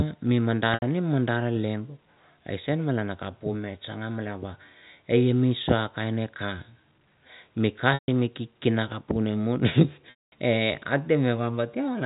mi mandar ni mi mandarlengo. akesen a kap ko me tsanga va e i mi sua kaine ka. Mi ka simi kik kina kapuin ne e a te me vambate, a malana